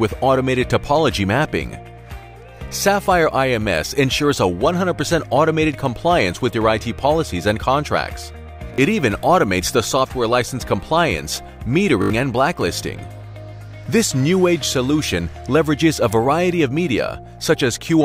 with automated topology mapping. Sapphire IMS ensures a 100% automated compliance with your IT policies and contracts. It even automates the software license compliance, metering, and blacklisting. This new age solution leverages a variety of media such as QR